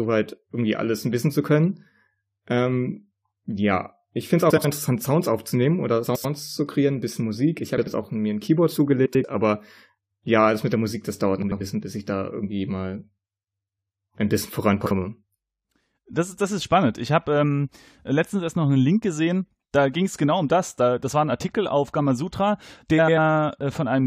halt irgendwie alles ein bisschen zu können. Ähm, ja, ich finde es auch sehr interessant, Sounds aufzunehmen oder Sounds zu kreieren, ein bisschen Musik. Ich habe jetzt auch mir ein Keyboard zugelegt, aber ja, das mit der Musik, das dauert noch ein bisschen, bis ich da irgendwie mal ein bisschen vorankomme. Das, das ist spannend. Ich habe ähm, letztens erst noch einen Link gesehen, da ging es genau um das. Da, das war ein Artikel auf Gamma Sutra, der äh, von einem